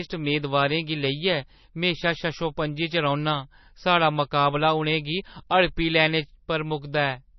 मेदवारें गी लेइयै म्हेशा शशोपंज च रौह्‌न्ना आं। साढ़ा मकाबला उʼनें गी हड़पी लैने पर मुकदा ऐ।